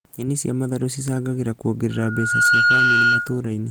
Nyeni cia matharũ cicangagĩra kuongerera mbeca cia bamĩrĩ cia matũra-inĩ